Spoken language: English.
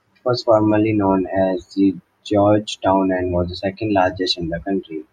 It was formerly known as Georgetown and was the second largest in the country.